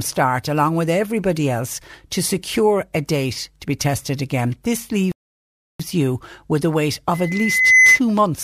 start along with everybody else to secure a date to be tested again. This leaves you with a wait of at least two months